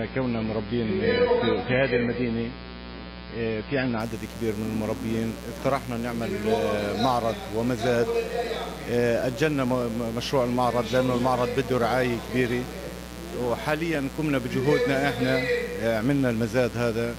كوننا مربين في, في هذه المدينه آه، في عندنا عدد كبير من المربين اقترحنا نعمل آه، معرض ومزاد آه، اجلنا مشروع المعرض لانه المعرض بده رعايه كبيره وحاليا قمنا بجهودنا احنا عملنا المزاد هذا